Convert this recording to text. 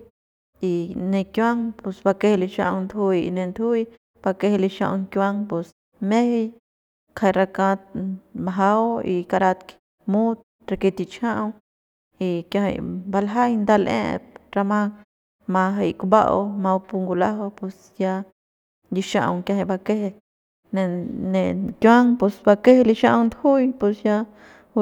y ne kiuang bakeje lixaung ndujuy y ne ndujuy bakeje lixaung kiuang pus mjey kjay rakat majau y karat mut raket tichajau y kiajay baljaiñ nda l'ep rama ma jay kuba'au ma bupu ngul'ajau pus ya lixaung kiajay bakeje ne ne kiuang pus bakeje lixaung ndujuy pus ya juy